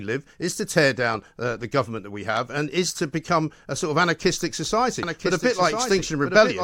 live, is to tear down uh, the government that we have, and is to become a sort of anarchistic society. But a bit like Extinction Rebellion,